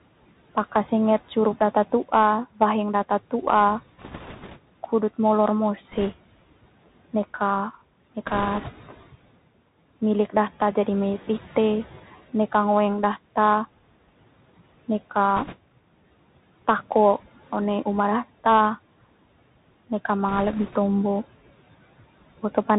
Paka senget curup data tu'a waheng data tu'a kudut molor mose, neka neka milik data jadi milik dite neka ngoeng data neka tako one uma data, neka manga lebi tombo boto pande